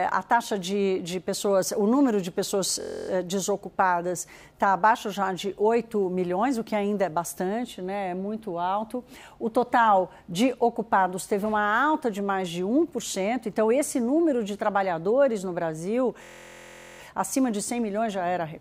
a taxa de, de, pessoas, o número de pessoas é, desocupadas está abaixo já de 8 milhões, o que ainda é bastante, né? é muito alto. O total de ocupados teve uma alta de mais de 1%, então esse número de trabalhadores no Brasil, acima de 100 milhões já era